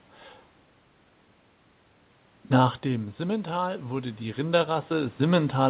Nach dem Simmental wurde die Rinderrasse Simmentaler